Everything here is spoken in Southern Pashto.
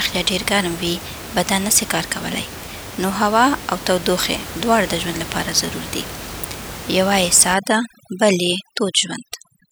یخ یا ډېر ګرم وي، بدن نسي کار کولی. نو هوا او تودوخه دواړه د ژوند لپاره ضروري دي، یو یې ساه ده، بل یې تود ژوند.